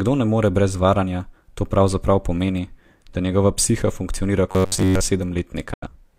nekdo ne more brez varanja, to pravzaprav pomeni, da njegova psiha funkcionira kot psiha sedemletnika.